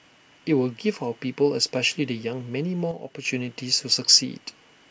IT will give our people especially the young many more opportunities to succeed